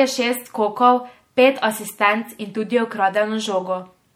je šest skokov, pet asistenc in tudi ukradeno žogo.